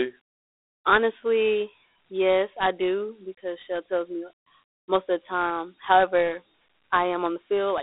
Honestly, yes, I do because Shell tells me most of the time. However, I am on the field, like